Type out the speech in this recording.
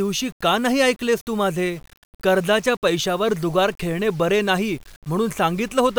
दिवशी का नाही ऐकलेस तू माझे? कर्जाच्या पैशावर जुगार खेळणे बरे नाही म्हणून सांगितलं होतं